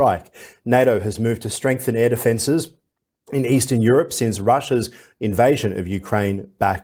strike. NATO has moved to strengthen air defences in Eastern Europe since Russia's invasion of Ukraine back